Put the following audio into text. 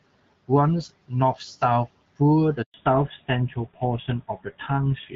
runs north-south through the south-central portion of the township.